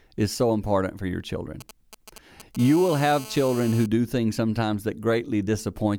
is so important for your children you will have children who do things sometimes that greatly disappoint